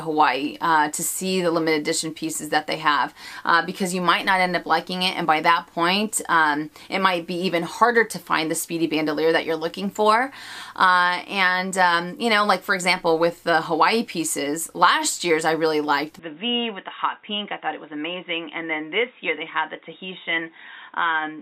Hawaii uh, to see the limited edition pieces that they have uh, because you might not end up liking it. And by that point, um, it might be even harder to find the speedy bandolier that you're looking for. Uh, and, um, you know, like for example, with the Hawaii pieces, last year's I really liked the V with the hot pink. I thought it was amazing. And then this year they had the Tahitian um,